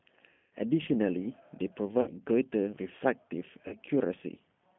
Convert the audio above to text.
additionally they provide greater refractive accuracy